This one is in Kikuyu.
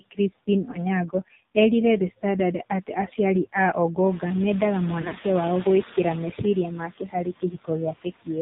Crispin Onyango, eerire The Standard atĩ aciari a Ong'ong'a mendaga mwanake wao gũĩkĩra meciria make harĩ kĩhiko gĩake kĩerũ.